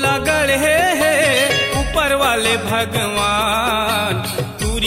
लगल हे हे ऊपर वाले भगवान पूरी